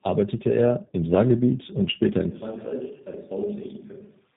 arbeitete er im Saargebiet und später in Frankreich als Bautechniker.